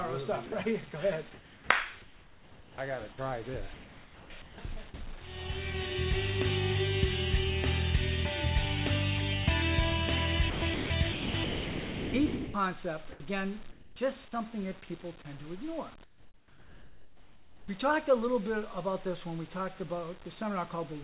bizarro stuff, right? go ahead. I got to try this. an easy concept, again, just something that people tend to ignore. We talked a little bit about this when we talked about the seminar called The